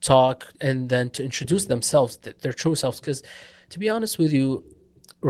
talk and then to introduce themselves their true selves because to be honest with you